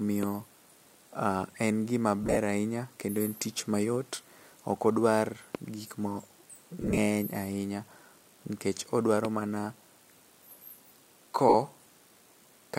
Omiyo en gima ber ahinya kendo en tich mayot, ok odwar gik mang'eny ahinya. Odwaro mana koo